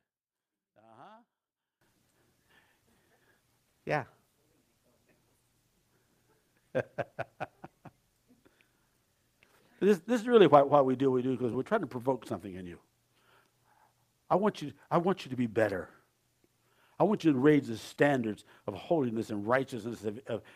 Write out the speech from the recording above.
Uh huh. Yeah. this, this is really why, why we do what we do because we're trying to provoke something in you. I want you, I want you to be better. I want you to raise the standards of holiness and righteousness of, of